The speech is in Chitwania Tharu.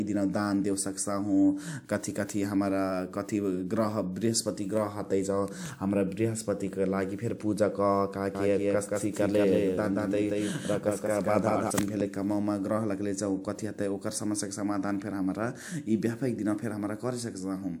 दिनवा दान देवे सक्सहु कथी कथी हमरा कथी गर्ह बृहस्पती गर्ह हतइ जउ हमरा बृहस्पती क लागी फेरी पुजा क का के कथी कर्ले दान देतइ । र कस्का बाधा अर्चन भेले कमवा मा गर्ह लगले जउ कथी हतइ ओकर समस्या क सामाधान हमरा इ बिहफइक दिनवा फेनी हमरा करे सक्सहु